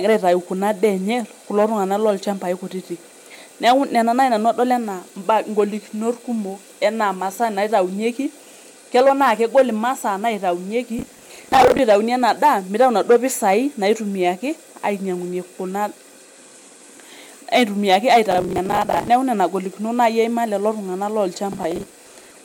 egira aimaa kuna daa enye kulo tunganak lolchmbai kutitik. Niaku nena naji nanu adol nanu anaa ngolikinot kumok anaa mmasaa naitayunyieki kelo naa kegol imasaa naitayunyieki naa todua itayuni ena daa mitayu inaduo pisai naitumiaki ainyiangunyie kuna , aitumiaki ainyiangunyie ena daa, niaku nena golikinot naa eimaa iltunganak oota ilchmbai